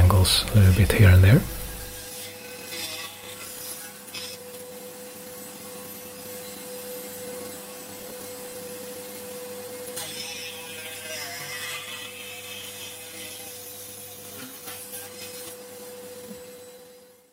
angles a little bit here and there.